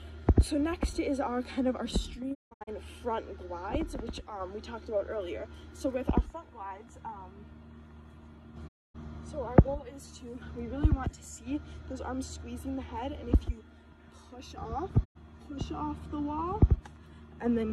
So next is our kind of our streamline front glides, which um, we talked about earlier. So with our front glides, um, so our goal is to, we really want to see those arms squeezing the head. And if you push off, push off the wall, and then